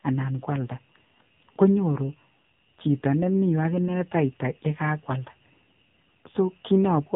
anan kwalda konyoru chito nemii ireyuu akinee paita yekakwalda, so kit nobwote